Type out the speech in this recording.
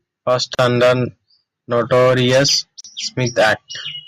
first under the notorious Smith Act.